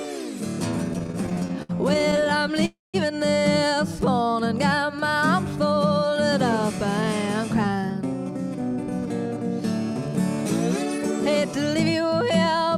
Well, I'm leaving this morning. Got my arms folded up and crying. Hate to leave you here,